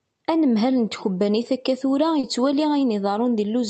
Anemhal n tkebbanit akka tura yettwali ayen iḍerrun di